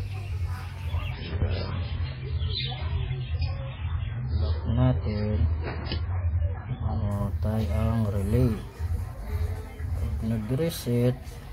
block natin ano tayo ang relay pag nag-reset